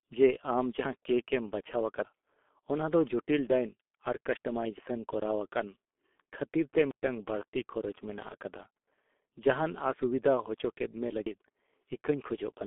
ᱡᱮ ᱟᱢ ᱡᱟᱦᱟᱸ ᱠᱮᱠ ᱮᱢ ᱵᱟᱪᱷᱟᱣ ᱟᱠᱟᱫᱟ ᱚᱱᱟ ᱫᱚ ᱡᱚᱴᱤᱞ ᱰᱤᱡᱟᱭᱤᱱ ᱟᱨ ᱠᱟᱥᱴᱚᱢᱟᱭᱡᱮᱥᱚᱱ ᱠᱚᱨᱟᱣ ᱟᱠᱟᱱ ᱠᱷᱟᱹᱛᱤᱨᱛᱮ ᱢᱤᱫᱴᱟᱝ ᱵᱟᱹᱲᱛᱤ ᱠᱷᱚᱨᱚᱪ ᱢᱮᱱᱟᱜ ᱟᱠᱟᱫᱟ ᱾ ᱡᱟᱦᱟᱱ ᱚᱥᱩᱵᱤᱫᱷᱟ ᱚᱪᱚᱠᱮᱫ ᱢᱮ ᱞᱟᱹᱜᱤᱫ ᱤᱠᱟᱹᱧ ᱠᱷᱚᱡᱚᱜ